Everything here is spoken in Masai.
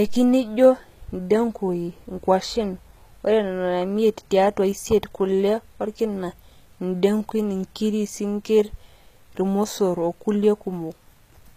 indaiki nijo, indengui, ingwashen. ore nena imiet tiatwa isiet, kule orkina, indenguin, inkiri, isinkir, irmosor onkulie kumok